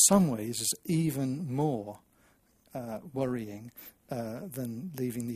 some ways is even more worrying, uh, than leaving the